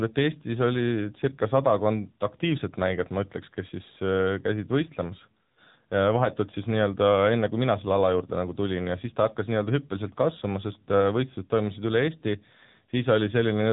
et Eestis oli circa sadakond aktiivset mängijat, ma ütleks, kes siis käisid võistlemas Äh, vahetult siis nii-öelda enne, kui mina selle ala juurde nagu tulin ja siis ta hakkas nii-öelda hüppeliselt kasvama, sest äh, võistlused toimusid üle Eesti, siis oli selline